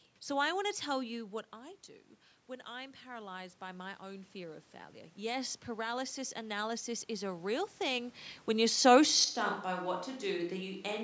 So, I want to tell you what I do when I'm paralyzed by my own fear of failure. Yes, paralysis analysis is a real thing when you're so stumped by what to do that you end